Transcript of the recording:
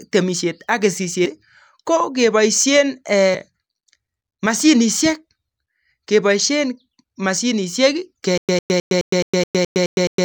temisiet ak kesisiet iih ko keboisien eeh mashinisiek keboisien mashinisiek keyai